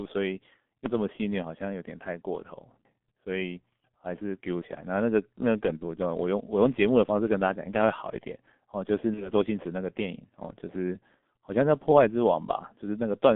所以用这么戏谑好像有点太过头，所以。还是 Q 起来，然后那个那个梗图就我用我用节目的方式跟大家讲，应该会好一点哦。就是那周星驰那个电影哦，就是好像叫《破坏之王》吧，就是那个断